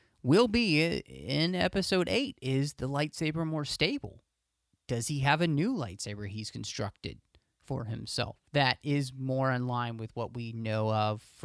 will be uh, in episode 8 is the lightsaber more stable? Does he have a new lightsaber he's constructed for himself that is more in line with what we know of